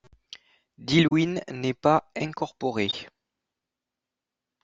Dillwyn n’est pas incorporée.